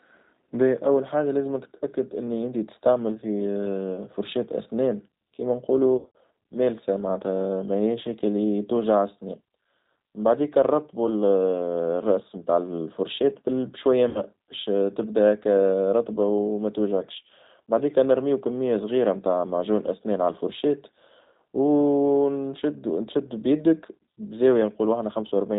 أول حاجة لازمك تتأكد إني إنت تستعمل في فرشاة أسنان، كيما نقولو مالسة معنتها ماهياش هيكا توجع سنان بعديكا نرطبو الراس نتاع الفرشاة بشوية ماء باش تبدأ هاكا رطبة وماتوجعكش، بعديكا نرميو كمية صغيرة متاع معجون الأسنان ع الفرشاة و نشدو نشدو بيدك بزاوية نقولو خمسة وأربعين